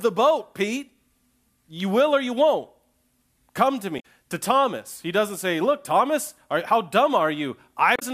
the boat, Pete. You will or you won't. Come to me. To Thomas, he doesn't say, Look, Thomas, are, how dumb are you? I've risen